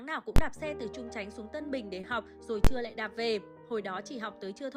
nào cũng đạp xe từ Trung Chánh xuống Tân Bình để học rồi trưa lại đạp về. Hồi đó chỉ học tới trưa